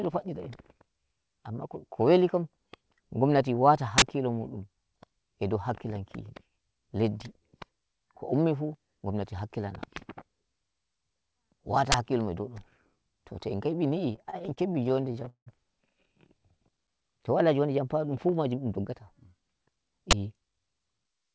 faddi da'en. Amma ko ko weli kam ngomnati wata hakkilo mu dum edo hakkilanki leddi, ko ummi fu mgomnati hakkila na, wata hakkilo mun dou don to to en nkeɓi ni'i, ai en keɓi njonde jam. To wala njonde jam to dum fu majum wala dum doggata iyyi.